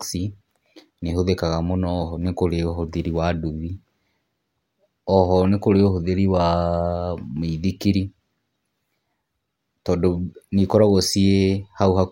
taxi ,nĩĩhũthĩkaga mũno. Oho nĩ kũrĩ ũhũthĩri wa ndũthĩ, oho nĩ kũrĩ ũhũthĩri wa mĩĩthĩkĩri tondũ nĩ ĩkoragwo cĩe haũ